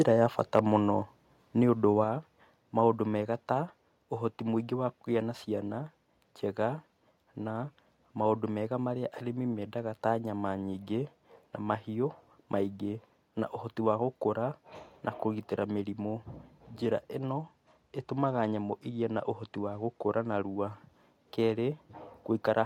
njĩra ya bata mũno nĩũndũ wa maũndũ mega ta ũhoti mũingĩ wa kũgĩa na ciana njega na maũndũ mega marĩa arĩmi mendaga ta nyama nyingĩ, mahĩu maingĩ na ũhoti wagũkũra na kũgitĩra mĩrimũ. Njĩra ĩno ĩtũmaga nyamũ igĩe na ũhoti wagũkũra narua, kerĩ gũikara